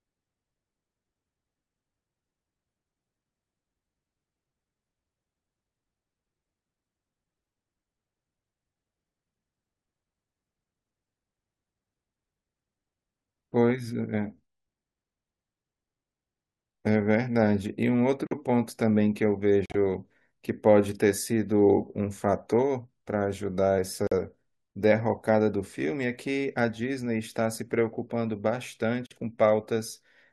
Pois é. É verdade. E um outro ponto também que eu vejo que pode ter sido um fator para ajudar essa derrocada do filme é que a Disney está se preocupando bastante com pautas,